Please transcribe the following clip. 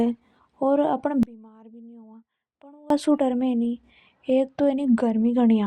और अपन ऊनी ये पैर बा से ई स्वेटर पहन बा से गर्मी भी घनी